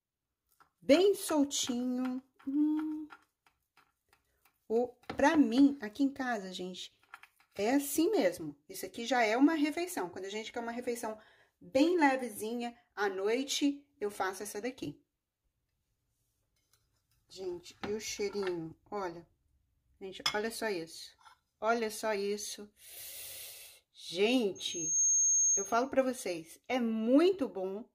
bem soltinho, Hum. Ou, pra mim, aqui em casa, gente, é assim mesmo. Isso aqui já é uma refeição. Quando a gente quer uma refeição bem levezinha, à noite, eu faço essa daqui. Gente, e o cheirinho? Olha, gente, olha só isso. Olha só isso. Gente, eu falo pra vocês, é muito bom,